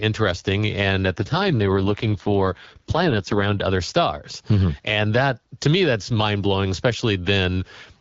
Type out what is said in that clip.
interesting. And at the time, they were looking for planets around other stars. Mm-hmm. And that, to me, that's mind blowing, especially then.